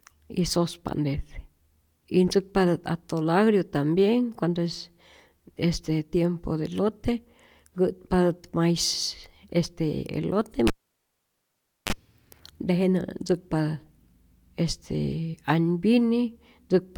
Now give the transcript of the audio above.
Y sospa'ntetät y ntzäkpatät atol agrio tambien, cuando es este tiempo de elote, nkä'tpatät maiz este elote, tejenä ntzäkpatät este anpyini, ntzäkpatät